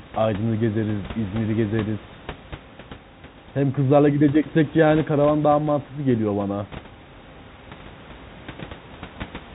Aydın'ı gezeriz, İzmir'i gezeriz. Hem kızlarla gideceksek yani karavan daha mantıklı geliyor bana.